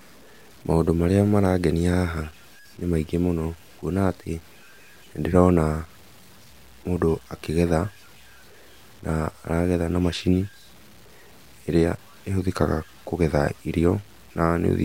Maũndũ marĩa marangenia haha, nĩ maingĩ mũno kũona atĩ nĩ ndĩrona mũndũ akĩgetha na aragetha na macini ĩrĩa ĩhũthĩkaga kũgetha irĩo na nĩ ũthĩa